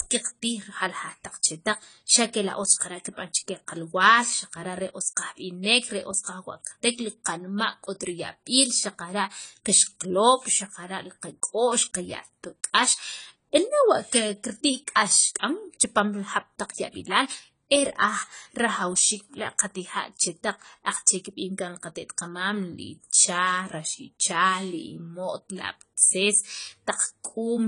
qeqtij jaljaq taq chetaq xa' kela' otz qab'an che qalwaal xaqara' re otz kajb'inek re otz kajwa'katek li qanma' k'o riyab'iil xaqara' kixkaloob', xaqara' li qak'o'x qaya't pi k'ax e nawa' kirtij k'ax k'an chipaam jab' ta yab'ilaal, era'aj rajawxiik b'la' qatija' chetaq aqache b'im kaan qate't qamam li ichaj, rax ichaj, li imo't, lab'tzees, taq k'uum,